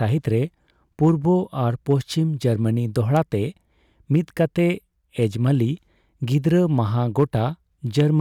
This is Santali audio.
ᱥᱟᱹᱦᱤᱛ ᱨᱮ ᱯᱩᱨᱩᱵᱽ ᱟᱨ ᱯᱚᱪᱷᱤᱢ ᱡᱟᱨᱢᱟᱱᱤ ᱫᱚᱲᱦᱟᱛᱮ ᱢᱤᱫᱠᱟᱛᱮ, ᱮᱡᱽᱢᱟᱹᱞᱤ ᱜᱤᱫᱽᱨᱟᱹ ᱢᱟᱦᱟ ᱜᱚᱴᱟ ᱡᱟᱨᱢᱟᱱᱤ